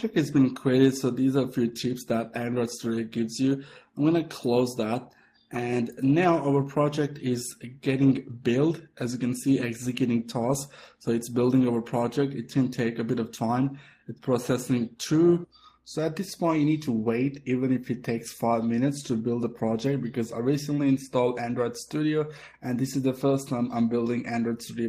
has been created, so these are a few tips that Android Studio gives you. I'm gonna close that. And now our project is getting built. As you can see, executing tasks. So it's building our project. It can take a bit of time. It's processing two so at this point you need to wait even if it takes 5 minutes to build a project because I recently installed Android Studio and this is the first time I'm building Android Studio